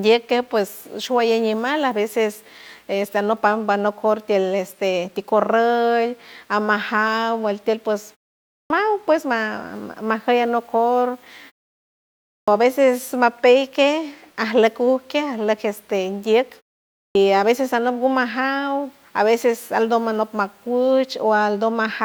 Ndieck kew pues showalley ñimal a veces esta anok pamba anok korr tiel este ti kurrol a majaw al tiel pues parmaw pues majey anok korr a veces mapey kej ajleck uj kej ajleck este ndieck y a veces anok gumajaw a veces aldom anop makuch o aldom majaw